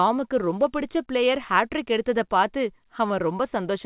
டாமுக்கு ரொம்ப பிடிச்ச player hat trick எடுத்ததை பாத்து அவன் ரொம்ப